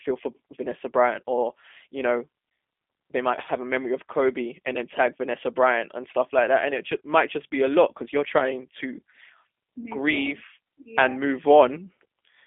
feel for vanessa bryant or you know they might have a memory of kobe and then tag vanessa bryant and stuff like that and it ju- might just be a lot because you're trying to move grieve yeah. and move on